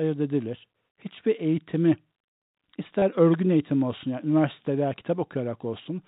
ayırt edilir, hiçbir eğitimi, ister örgün eğitim olsun yani üniversite veya kitap okuyarak olsun,